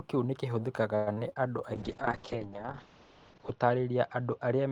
kĩu nĩ kĩhũthĩkaga nĩ andũ aingĩ a Kenya gũtaarĩria andũ arĩa